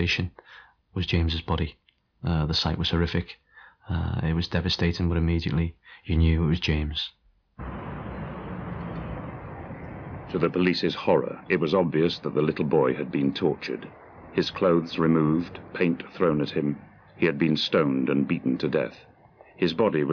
station, was James's body. Uh, the sight was horrific. Uh, it was devastating, but immediately you knew it was James. To the police's horror, it was obvious that the little boy had been tortured. His clothes removed, paint thrown at him. He had been stoned and beaten to death. His body was